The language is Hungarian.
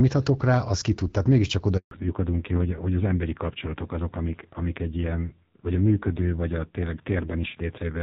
számíthatok rá, az ki tud. Tehát mégiscsak oda lyukadunk ki, hogy, hogy az emberi kapcsolatok azok, amik, amik egy ilyen, vagy a működő, vagy a tényleg térben is létrejövő